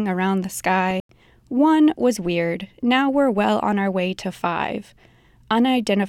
around the sky. One was weird. Now we're well on our way to five unidentified